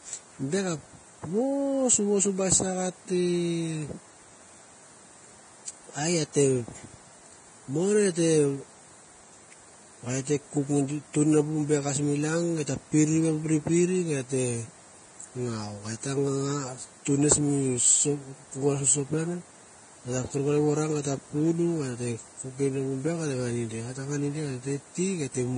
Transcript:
beka tumas bek ruk ngan bu bek simi long et ta turnut simikava sospen kore kore vara at ta pul et ta kuk ngan mi ngou ti nge